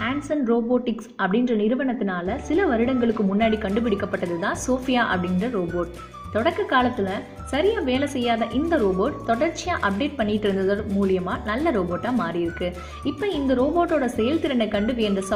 ஹேண்ட்ஸன் robotics அப்படின்ற நிறுவனத்தினால சில வருடங்களுக்கு முன்னாடி கண்டுபிடிக்கப்பட்டது தான் சோஃபியா அப்படின்ற ரோபோட் தொடக்க காலத்தில் சரியாக வேலை செய்யாத இந்த ரோபோட் தொடர்ச்சியாக அப்டேட் பண்ணிட்டு இருந்தது மூலியமாக நல்ல ரோபோட்டாக மாறியிருக்கு இப்போ இந்த ரோபோட்டோட செயல்திறனை கண்டு வியந்த